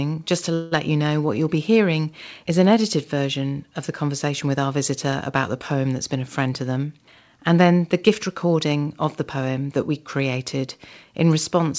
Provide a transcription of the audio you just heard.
just to let you know, what you'll be hearing is an edited version of the conversation with our visitor about the poem that's been a friend to them, and then the gift recording of the poem that we created in response